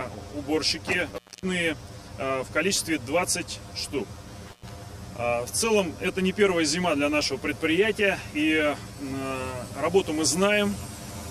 снегоуборщики ручные а, в количестве 20 штук. В целом, это не первая зима для нашего предприятия, и работу мы знаем.